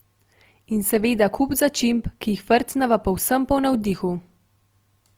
In seveda kup začimb, ki jih frcneva povsem po navdihu.